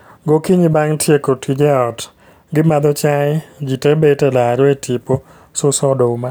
Gokinyi bang' tieko tije ot, gi madho chai, ji tee bet e laro e tipo suso oduma